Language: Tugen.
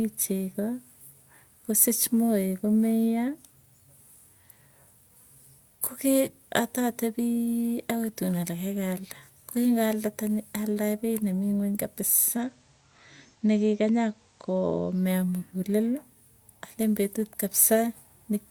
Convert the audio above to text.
chego kosich moek komeiyo. Kokii atatepii akoi tuun ale kaikai alda ko kingalde tanyi, aldae peit nemii kweny kapisa nekikanya koo mea mukuleli alen petut kapsa